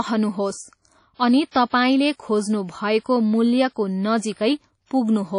रहनुहोस् अनि तपाईँले खोज्नुभएको मूल्यको नजिकै पुग्नुहोस्।